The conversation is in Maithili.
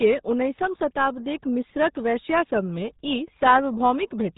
उन्नैसम शताब्दीक मिस्रक वेश्यासभमे ई सार्वभौमिक